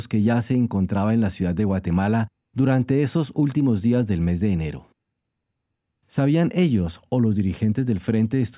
que ya se encontraba en la ciudad de Guatemala durante esos últimos días del mes de enero. ¿Sabían ellos, o los dirigentes del Frente